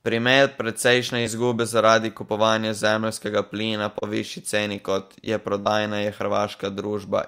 Primer precejšne izgube zaradi kupovanja zemeljskega plina po višji ceni kot je prodajna je hrvaška družba